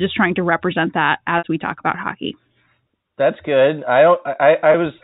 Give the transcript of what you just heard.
just trying to represent that as we talk about hockey. That's good. I don't I I was